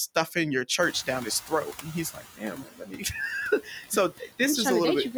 stuffing your church down his throat. And he's like, damn, like, let me. so this I'm is a little bit. You,